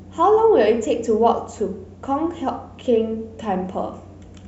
how long will it take to walk to Kong Hock Keng Temple